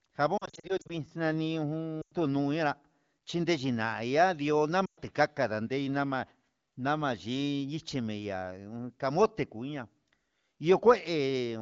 jabón chi ndio ndinixna ni'u tunuera chine chinio namate kaka ndanei nama'a, nama xhi nichi meyaa'a he amote nguña nikué u